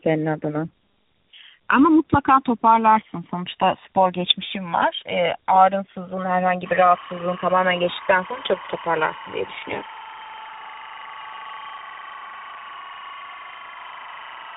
senin adına. Ama mutlaka toparlarsın. Sonuçta spor geçmişim var. Ee, ağrınsızlığın, herhangi bir rahatsızlığın tamamen geçtikten sonra çabuk toparlarsın diye düşünüyorum.